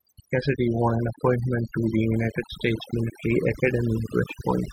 Cassidy won an appointment to the United States Military Academy at West Point.